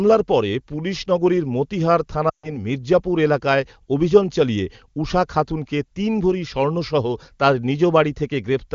মামলার পরে পুলিশ নগরীর মতিহার থানাধীন মির্জাপুর এলাকায় অভিযান চালিয়ে উষা খাতুনকে তিন ভরি স্বর্ণ সহ তার নিজ বাড়ি থেকে গ্রেফতার